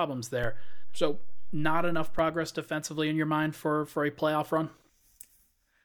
problems there. So, not enough progress defensively in your mind for, for a playoff run?